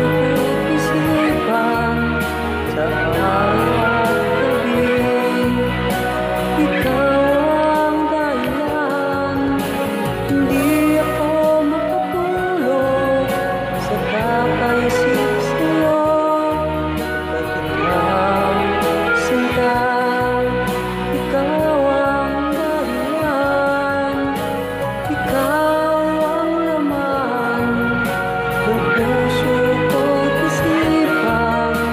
Glorious you.